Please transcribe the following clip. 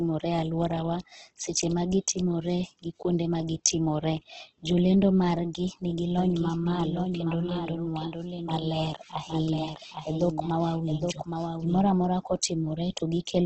e aluorawa, seche magitimore kod kuonde magitimore. Jolendogi nigi lony mamalo kendo lendo nua maler ahinya e dhok mawawinjo. Gimoro amora kotimore to gikelonua